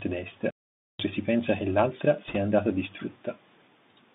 destra, si pensa che l'altra sia andata distrutta.